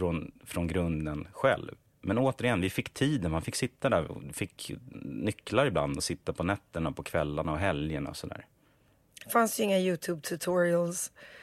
från, från grunden själv. Men återigen, vi fick tiden, man fick sitta där, och fick nycklar ibland och sitta på nätterna, på kvällarna och helgerna och sådär. Det fanns ju inga YouTube tutorials